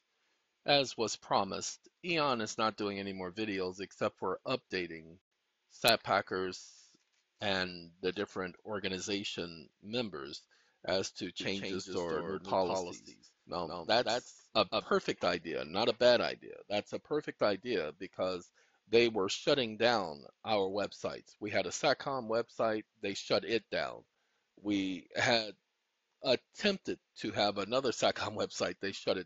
As was promised, EeoN is not doing any more videos except for updating Sat Packers and the different organization members as to changes or new policies. Now, that's a perfect idea, not a bad idea. That's a perfect idea because they were shutting down our websites. We had a SATCOM website, they shut it down. We had attempted to have another SATCOM website, they shut it